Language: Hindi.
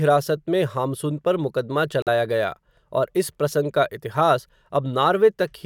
हिरासत में, हाम्सुन पर मुकदमा चलाया गया, और इस प्रसंग का इतिहास, अब नार्वे तक